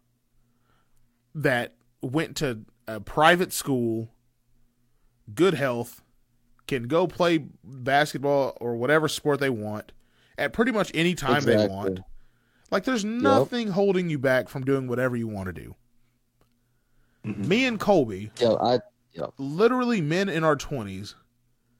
that went to a private school, good health, can go play basketball or whatever sport they want at pretty much any time exactly. they want. Like there's nothing yep. holding you back from doing whatever you want to do. Mm-hmm. Me and Kolby, yeah, I, yeah. literally men in our 20s